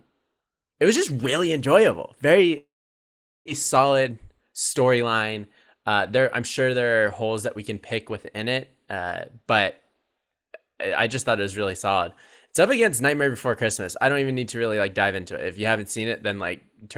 it was just really enjoyable. Very, solid storyline. Uh, there, I'm sure there are holes that we can pick within it, uh, but I just thought it was really solid. It's up against Nightmare Before Christmas. I don't even need to really like dive into it. If you haven't seen it, then like turn